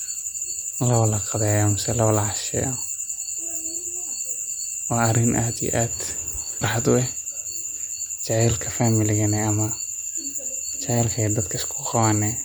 lawada qadeeyo, waa arin farxad ah, jaceylka